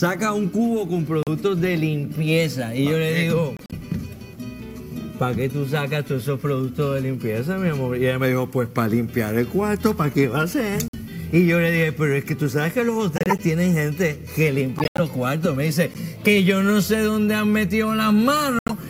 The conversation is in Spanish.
saca un cubo con productos de limpieza. Y yo le digo, ¿para qué tú sacas todos esos productos de limpieza, mi amor? Y ella me dijo, pues para limpiar el cuarto, ¿para qué va a ser? Y yo le dije, pero es que tú sabes que los hoteles tienen gente que limpian los cuartos. Me dice, que yo no sé dónde han metido las manos,